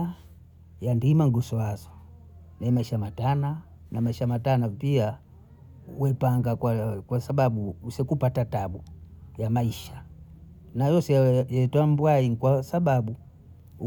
yandima ngosoazo ne Maisha matana na Maisha matana pia hwepanga kwa- kwa sababu usikupata tabu ya Maisha, na yose hayo yaeta mbwai nkwa sababu